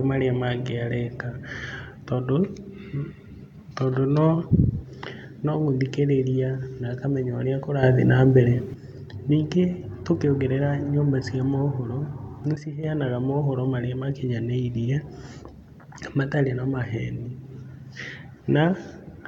marĩa mangĩ areka, tondũ tondũ no no gũthikĩrĩria na akamenya ũrĩa kũrathiĩ na mbere. Ningĩ tũngĩongerera nyũmba cia mohoro nĩciheanaga mohoro marĩa makinyanĩirie matarĩ na maheni na